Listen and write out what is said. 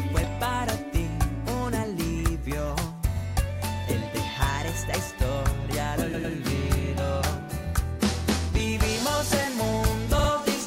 fue para ti un alivio el dejar esta historia.